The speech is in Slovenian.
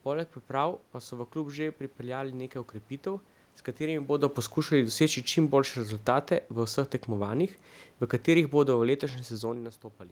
Poleg priprav, pa so v klub že pripeljali nekaj okrepitev, s katerimi bodo poskušali doseči čim boljše rezultate v vseh tekmovanjih, v katerih bodo v letošnji sezoni nastopali.